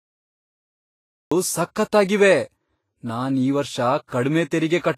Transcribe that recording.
ಸಖತ್ತಾಗಿವೆ! ನಾನ್ ಈ ವರ್ಷ ಕಡ್ಮೆ ತೆರಿಗೆ